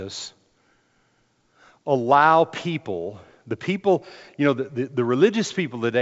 allow people, the people, you know, the, the, the religious people today